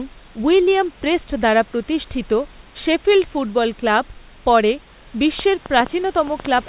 William Prest দ্বারা প্রতিষ্ঠিত Sheffield football club, পরে, বিশ্বের প্রাচীনতম ক্লাব